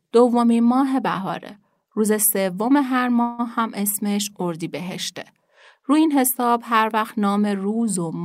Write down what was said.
دومین ماه بهاره. روز سوم هر ماه هم اسمش اردی بهشته. رو این حساب هر وقت نام روز و